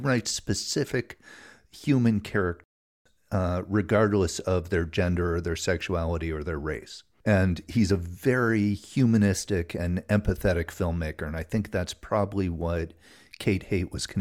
writes specific human characters uh, regardless of their gender or their sexuality or their race and he's a very humanistic and empathetic filmmaker and i think that's probably what kate haight was